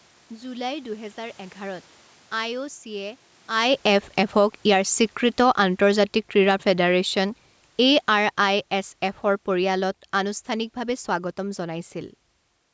July দুহেজাৰ এঘাৰত I O C I F এফক ইয়াৰ স্বীকৃত আন্তৰ্জাতিক ক্ৰীড়া ফেডাৰেশ্যন এ আৰ আই এছ এফৰ পৰিয়ালত আনুষ্ঠানিকভাৱে স্বাগতম জনাইছিল।